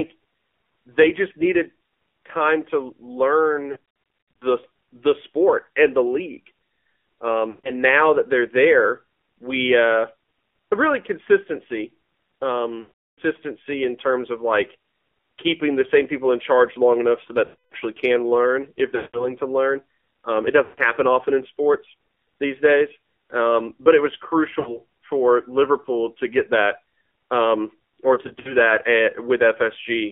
they just needed time to learn the the sport and the league. Um, and now that they're there, we uh, really consistency, um, consistency in terms of like keeping the same people in charge long enough so that actually can learn if they're to learn. Um, it doesn't happen often in sports these days, um, but it was crucial for Liverpool to get that um, or to do that at, eh, with FSG